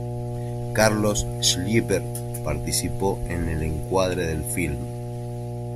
Carlos Schlieper participó en el encuadre del filme.